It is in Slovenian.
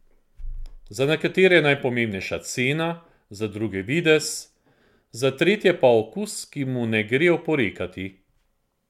Za nekatere je najpomembnejša cena, za druge videz, za tretje pa okus, ki mu ne gre oporekati.